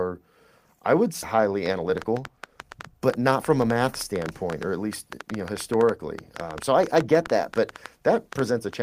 are, I would say, highly analytical, but not from a math standpoint, or at least you know historically. Um, so I, I, get that, but that presents a